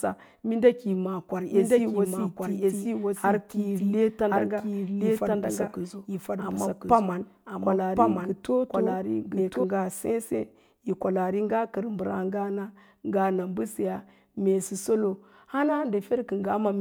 minda kəi ma'á kwar edsisiwa titi har kiyi le tanda nga yi fad bəsa kənso. pə paman kwahari ngə too too kə ngaa séé-séé, yi kwalaari ngaa kər mbəráá ngaa na, ngaa kər mbəseyaa me sə solo, a le fer kə ngaa ma mee